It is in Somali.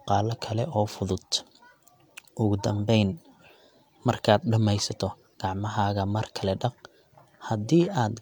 muuqaalo kale oo fudud. Ugu dambayn, markaad dhammaysato, gacmahaaga mar kale dhaq, haddii aad